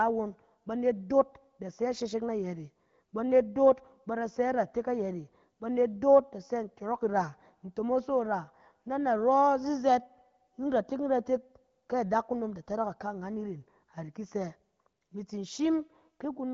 won, banet doot da sɛ isheshek na yɛt e, banet doot ba da sɛ iratek ayɛt e, banet doot da sɛ ikyɛng ira, ntomoso ira, na narɔ zizɛɛt nratek nratek, kɛ adakunom da tarak akaangan irèn, a da ki sɛ, imi tsin shim, ki kunom